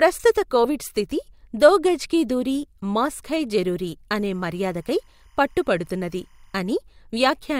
ప్రస్తుత కోవిడ్ స్థితి దో గజ్ కీ దూరీ మాస్క్ హై జరూరీ అనే మర్యాద కై పట్టు పడుతున్నది అని వ్యాఖ్యానించిన